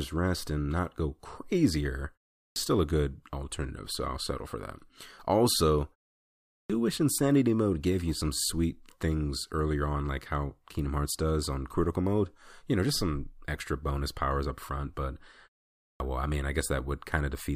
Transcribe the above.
just rest and not go crazier still a good alternative, so I'll settle for that. Also, do wish Insanity Mode gave you some sweet things earlier on, like how Kingdom Hearts does on critical mode. You know, just some extra bonus powers up front. But well, I mean, I guess that would kind of defeat